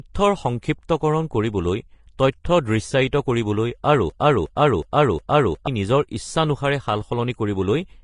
তথ্যৰ সংক্ষিপ্তকৰণ কৰিবলৈ, তথ্য দৃশ্যায়িত কৰিবলৈ, আৰু নিজৰ ইচ্ছানুসাৰে সালসলনি কৰিবলৈ